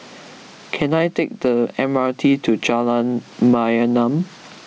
can I take the M R T to Jalan Mayaanam